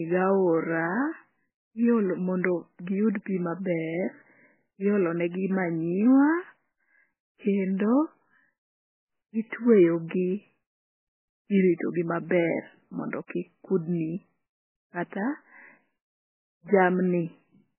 gi aora mondo giyud pii maber, iolo negi manure kendo itweyo gi kirito gi maber mondo kik kudni kata jamni